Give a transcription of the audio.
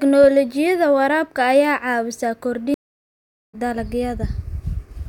Tignoolajiyada waraabka ayaa caawisa kordhinta dalagyada.